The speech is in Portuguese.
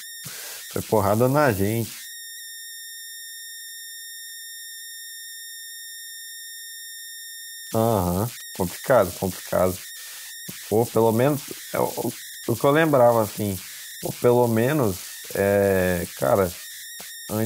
Foi porrada na gente. Aham, Complicado, complicado. Pô, pelo menos, é o, o que eu lembrava, assim, ou pelo menos, é, cara,